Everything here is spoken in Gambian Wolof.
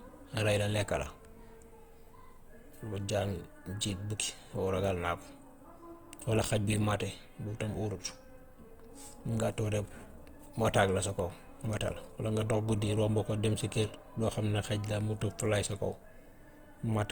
rey la lekk la. Jaan, jiit, bukki loolu ragal naa ko, walla xaj buy màtte boobu tam óorut, mun ngaa toog rek mu attaque la sa kaw màtt la, walla nga dox guddi romb ko dem si kër doo xam ne xaj la mu tëb sa kaw màtt